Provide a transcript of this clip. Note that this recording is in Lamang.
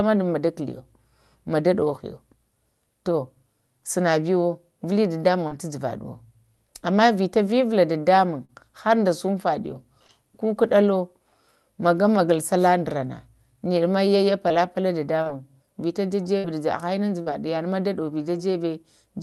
ma ɗamogoyo daɗohiyo tuh sanagiyo vile dadamuŋm tu dzavaɗuwo ammə vita vivula dadamaŋg har da shuŋfadiyo kukudalo magamagal sallah ŋdarana ma yaya pulapula dadamuŋg vita da zabadə haha inna juvaɗo yaɗuma da doɓe da jebə